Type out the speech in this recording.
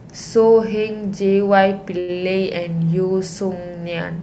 So Heng J Y Pillay and Yeo Song Nian